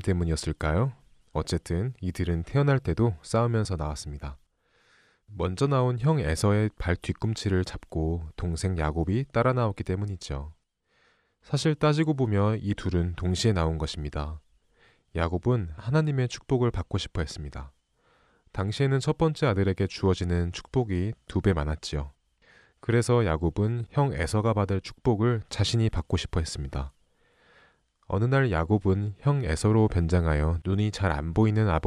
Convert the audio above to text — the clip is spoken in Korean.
때문이었을까요? 어쨌든 이들은 태어날 때도 싸우면서 나왔습니다. 먼저 나온 형 에서의 발 뒤꿈치를 잡고 동생 야곱이 따라 나왔기 때문이죠. 사실 따지고 보면 이 둘은 동시에 나온 것입니다. 야곱은 하나님의 축복을 받고 싶어 했습니다. 당시에는 첫 번째 아들에게 주어지는 축복이 두 배 많았지요. 그래서 야곱은 형 에서가 받을 축복을 자신이 받고 싶어 했습니다. 어느 날 야곱은 형 에서로 변장하여 눈이 잘 안 보이는